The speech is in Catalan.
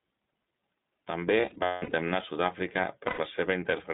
També va condemnar Sud-àfrica la seva interferència